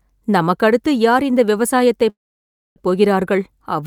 நமக்கு அடுத்து யார் இந்த விவசாயத்தை கொள்ளப்போகிறார்கள்..